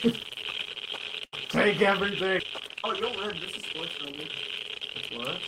Take everything! Oh, you'll live. This is Sludgeville, dude. It's what?